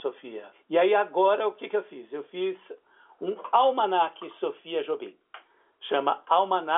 Sofia. E aí agora o que, que eu fiz? Eu fiz um almanaque Sofia Jobim. Chama Almanaque